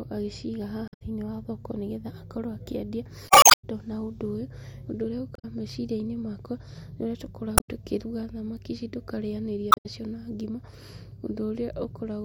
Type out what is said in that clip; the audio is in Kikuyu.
agĩciga haha thĩinĩ wa thoko nĩgetha akorwo akĩendia. Rĩrĩa ndona ũndũ ũyũ, ũndũ ũrĩa ũkaga meciria-inĩ makwa, nĩ ũrĩa tũkoragwo tũkĩruga thamaki ici tũkarĩanĩria nacio na ngima, ũndũ ũrĩa ũkoragwo